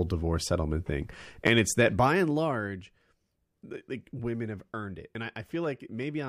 divorce settlement thing, and it's that by and large, like women have earned it, and I, I feel like maybe